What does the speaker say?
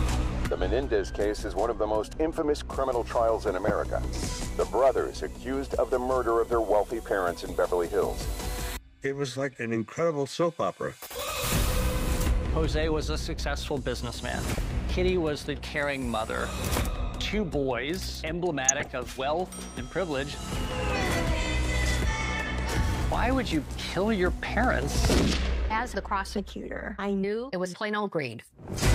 The Menendez case is one of the most infamous criminal trials in America. The brothers accused of the murder of their wealthy parents in Beverly Hills. It was like an incredible soap opera. Jose was a successful businessman. Kitty was the caring mother. Two boys, emblematic of wealth and privilege. Why would you kill your parents? As the prosecutor, I knew it was plain old greed.